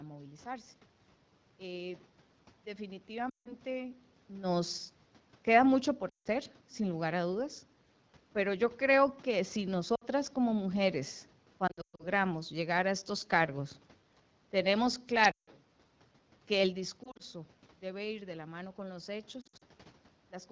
movilizarse. Eh, definitivamente nos queda mucho por hacer, sin lugar a dudas, pero yo creo que si nosotras como mujeres, cuando logramos llegar a estos cargos, tenemos claro que el discurso debe ir de la mano con los hechos, las